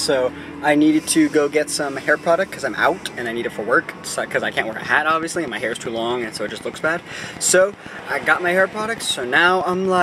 So I needed to go get some hair product because I'm out and I need it for work because I can't wear a hat obviously and my hair is too long and so it just looks bad. So I got my hair product so now I'm